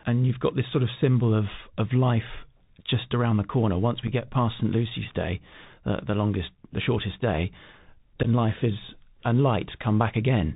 and you've got this sort of symbol of of life just around the corner. Once we get past St Lucy's Day, uh, the longest, the shortest day, then life is and light come back again.